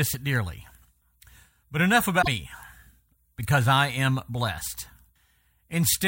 it dearly. But enough about me because I am blessed. Instead,